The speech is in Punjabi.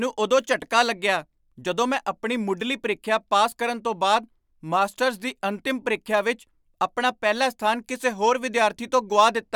ਉਦੋਂ ਝਟਕਾ ਲੱਗਿਆ ਜਦੋਂ ਮੈਂ ਆਪਣੀ ਮੁੱਢਲੀ ਪ੍ਰੀਖਿਆ ਪਾਸ ਕਰਨ ਤੋਂ ਬਾਅਦ ਮਾਸਟਰਜ਼ ਦੀ ਅੰਤਿਮ ਪ੍ਰੀਖਿਆ ਵਿੱਚ ਆਪਣਾ ਪਹਿਲਾ ਸਥਾਨ ਕਿਸੇ ਹੋਰ ਵਿਦਿਆਰਥੀ ਤੋਂ ਗੁਆ ਦਿੱਤਾ।